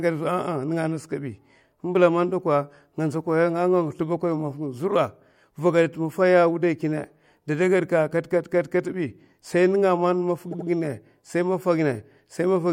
gada ninga naskali imbila. Man dakwa nga nza kwaya a nga slimkwan a mam maffa zura’a va gwadan man maffai a wudai kina dude gwadke ket ket ketbi sai. Ninga managed ku sai mat gina, sai mafla